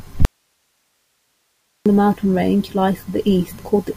mountain range lies to the east, called the